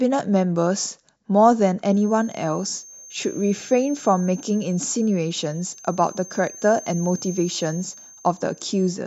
cabinet members more than anyone else should refrain from making insinuations about the character and motivations of the accusers